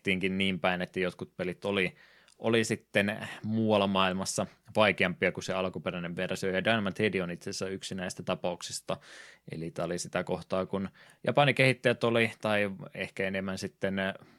tehtiinkin niin päin, että jotkut pelit oli, oli sitten muualla maailmassa vaikeampia kuin se alkuperäinen versio, ja Dynamite Head on itse asiassa yksi näistä tapauksista, eli tämä oli sitä kohtaa, kun Japanin kehittäjät oli, tai ehkä enemmän sitten